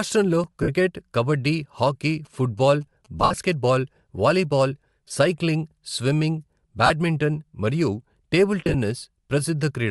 రాష్ట్రంలో cricket, kabaddi, hockey, football, basketball, volleyball, cycling, swimming, badminton మరియు table tennis ప్రసిద్ధ